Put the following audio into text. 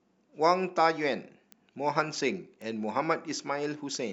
Wang Dayuan Mohan Singh and Mohamed Ismail Hussain